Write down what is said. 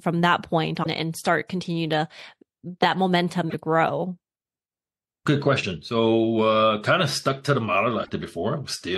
from that point and start continue to that momentum to grow? Good question. So, uh, kind of stuck to the model I to before. i was